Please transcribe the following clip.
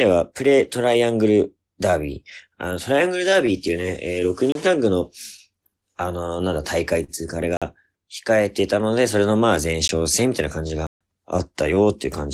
合はプレトライアングルダービー。あの、トライアングルダービーっていうね、えー、6人タッグの、あのー、なんだ、大会通過あれが控えてたので、それのまあ前哨戦みたいな感じがあったよっていう感じ